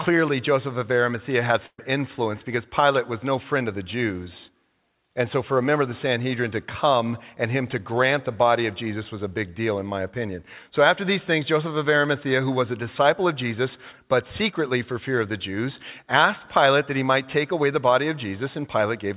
Clearly, Joseph of Arimathea had some influence because Pilate was no friend of the Jews. And so, for a member of the Sanhedrin to come and him to grant the body of Jesus was a big deal, in my opinion. So, after these things, Joseph of Arimathea, who was a disciple of Jesus, but secretly for fear of the Jews, asked Pilate that he might take away the body of Jesus, and Pilate gave